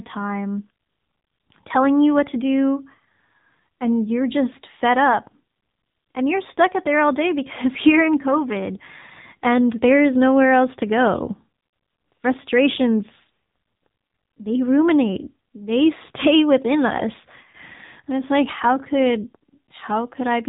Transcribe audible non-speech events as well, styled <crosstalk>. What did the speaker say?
time, telling you what to do, and you're just fed up. And you're stuck at there all day <laughs> because you're in COVID and there is nowhere else to go. Frustrations, they ruminate, they <laughs> stay within us. And it's like, how could how could I be